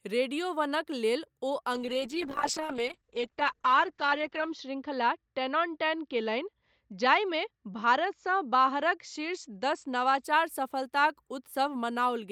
radio वनक लेल ओ अंग्रेजी भाषामे एकटा आर कार्यक्रम शृंखला टेन ऑन टेन कयलनि जाहिमे भारतसँ बाहरक शीर्ष दस नवाचार सफलताक उत्सव मनाओल